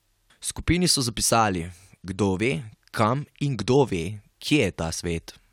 V skupini so zapisali: "Kdo ve, kam in kdo ve, kje je ta svet.